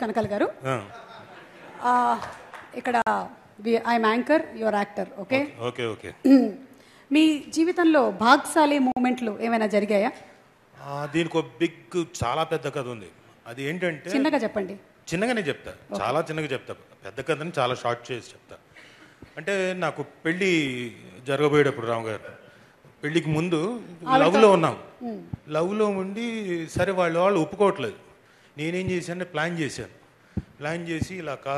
కనకల్ గారు ఆ, ఇక్కడ I'm anchor your actor okay okay okay మీ జీవితంలో భాగ్సాలే మూమెంట్లు ఏమైనా జరిగాయా దీనికి ఒక బిగ్ చాలా పెద్ద కథ ఉంది అది ఏంటంటే చిన్నగా చెప్పండి చిన్నగానే చెప్తా చాలా చిన్నగా చెప్తా పెద్ద కథని చాలా షార్ట్ చేసి చెప్తా అంటే నాకు పెళ్ళి జరగబోయేటప్పుడు రాము గారు పెళ్ళికి ముందు లవ్లో ఉన్నాం లవ్లో ఉండి సరే వాళ్ళు వాళ్ళు ఒప్పుకోవట్లేదు నేనేం చేశాను ప్లాన్ చేశాను ప్లాన్ చేసి ఇలా